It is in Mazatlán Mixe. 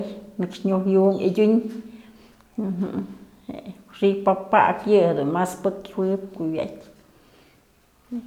nëkx nyuj yum adyun je'e xi'i papak yëdun mas pëk jyëwëb ku wyatë.